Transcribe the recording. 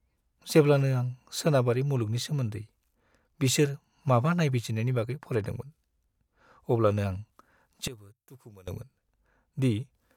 जेब्लानो आं सोनाबारि मुलुगनि सोमोन्दै बिसोर माबा नायबिजिरनायनि बागै फरायदोंमोन अब्लानो आं जोबोद दुखु मोनोमोन दि